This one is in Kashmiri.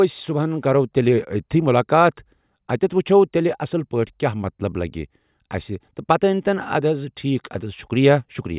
أسہِ تہِ صُبحن کَرو تیٚلہِ أتتھٕے مُلاقات أتتھٕ وٕچھو تیٚلہِ اَصٕل پٲٹھۍ کیٛاہ مطلب لَگہِ اَسہِ پَتہٕ اَتٮ۪ن تہٕ اَدٕ حظ ٹھیٖک اَدٕ حظ شُکریہ شُکریہ